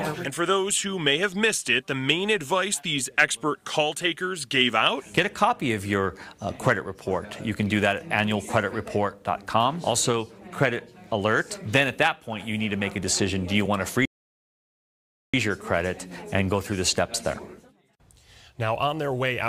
number. And for those who may have missed it, the main advice these expert call takers gave out get a copy of your uh, credit report. You can do that at annualcreditreport.com. Also, credit alert. Then at that point, you need to make a decision do you want to freeze your credit and go through the steps there? Now, on their way